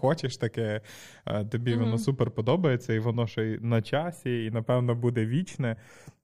хочеш таке, е, тобі mm-hmm. воно супер подобається, і воно ще й на часі, і напевно буде вічне.